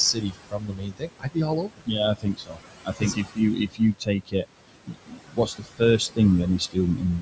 city from the main thing, I'd be all over it. Yeah, I think so. I think if you if you take it, what's the first thing any student in the